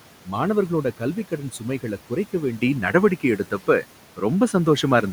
மாணவர்களோட கல்விக்கடன் சுமைகள குறைக்க வேண்டி நடவடிக்கை எடுத்தப்ப ரொம்ப சந்தோஷமா